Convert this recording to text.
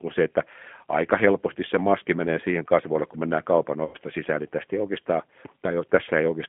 kuin se, että aika helposti se maski menee siihen kasvoille, kun mennään kaupan ovesta sisään, niin tästä ei oikeastaan, tai tässä ei oikeastaan